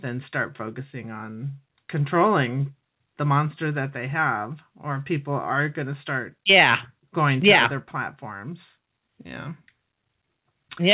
and start focusing on controlling the monster that they have, or people are going to start yeah going to yeah. other platforms. Yeah.